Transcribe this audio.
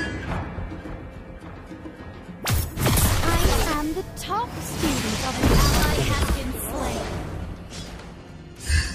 The top student of an ally has been slain.